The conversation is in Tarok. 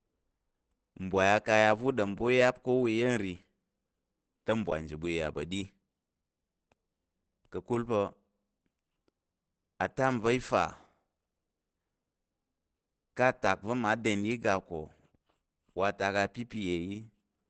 Mbwai kaya ɗom pa̱ u yap ko wa iya̱m nri te mbwai nji ɓu i yà pa̱ ɗi, ka̱kul pa̱ atime va̱. i ɗom pa̱ i fa ká̱ atak va̱ mma da̱n yi i ga ko wa atak apta yi